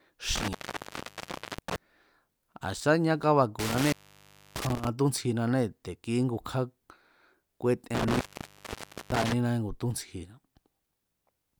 a̱ sá ñá kábaku̱nanée̱ túntsjinanée̱ te̱ kíngukjá kúetenaníñá íngu túntsjine̱